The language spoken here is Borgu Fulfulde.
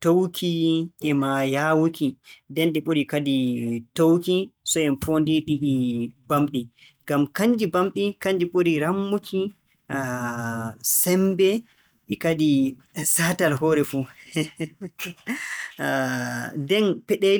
- nyootooɓe, nyootooɓe kadi